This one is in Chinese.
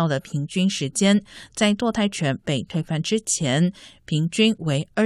的平均时间，在堕胎权被推翻之前，平均为二